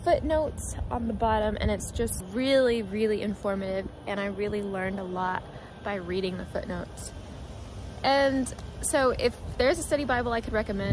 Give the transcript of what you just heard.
footnotes on the bottom and it's just really, really informative and I really learned a lot by reading the footnotes. And so if there's a study Bible I could recommend,